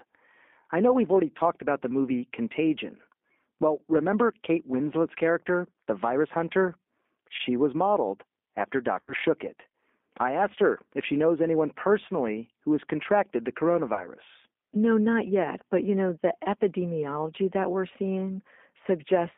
I know we've already talked about the movie Contagion. Well, remember Kate Winslet's character, the virus hunter? She was modeled after Dr. Schuchat. I asked her if she knows anyone personally who has contracted the coronavirus. No, not yet. But you know, the epidemiology that we're seeing suggests